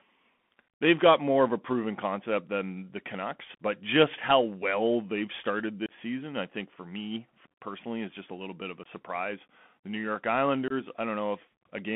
They've got more of a proven concept than the Canucks, but just how well they've started this season, I think for me personally, is just a little bit of a surprise. The New York Islanders, I don't know if a game